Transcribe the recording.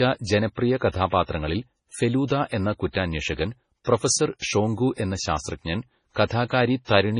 ജനപ്രിയ കഥാപാത്രങ്ങളിൽ ഫെലൂദ എന്ന കുറ്റാന്വേഷകൻ, പ്രൊഫസർ ഷോങ്കു എന്ന ശാസ്ത്രജ്ഞൻ, കഥാകാരി തരിണി